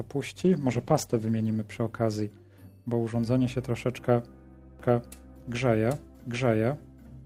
puści? Może pastę wymienimy przy okazji, bo urządzenie się troszeczkę grzeje.